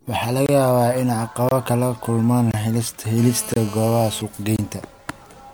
Waxaa laga yaabaa inay caqabado kala kulmaan helista goobo suuqgeyneed.